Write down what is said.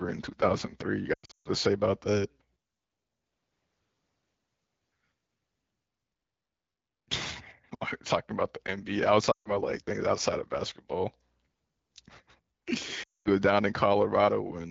in 2003. You got something to say about that? Talking about the NBA, I was talking about like things outside of basketball. was down in Colorado in